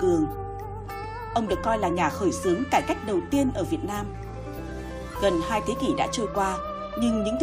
cường, Ông được coi là nhà khởi xướng cải cách đầu tiên ở Việt Nam. Gần hai thế kỷ đã trôi qua, nhưng những tư